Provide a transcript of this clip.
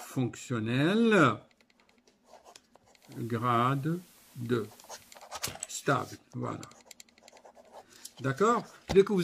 fonctionnel, grade 2. Stable, voilà. D'accord Dès que vous